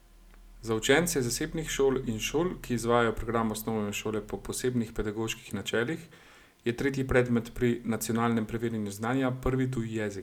Za učence zasebnih šol in šol, ki izvajajo program osnovne šole po posebnih pedagoških načelih, je tretji predmet pri nacionalnem preverjanju znanja prvi tuji jezik.